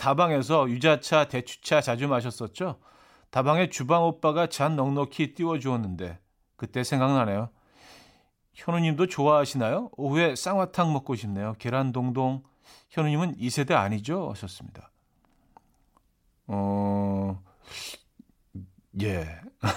다방에서 유자차, 대추차 자주 마셨었죠. 다방에 주방 오빠가 잔 넉넉히 띄워주었는데 그때 생각나네요. 현우님도 좋아하시나요? 오후에 쌍화탕 먹고 싶네요. 계란 동동. 현우님은 2세대 아니죠? 하셨습니다. 어, 예.